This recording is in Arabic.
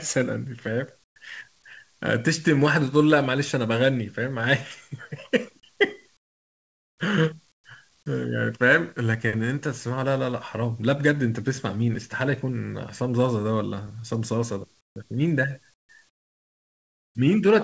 مثلا فاهم آه، تشتم واحد وتقول لا معلش انا بغني فاهم عادي يعني فاهم لكن انت تسمعه لا لا لا حرام لا بجد انت بتسمع مين استحاله يكون حسام زازا ده ولا حسام صاصه ده مين ده مين دولت